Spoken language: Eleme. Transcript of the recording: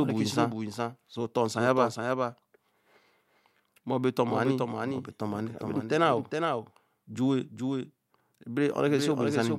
re ke si re boi nsan so dor nsan ya ba, mo be tor ma, mo be tor ma yeni nten ra o ju ō ōr re ke si.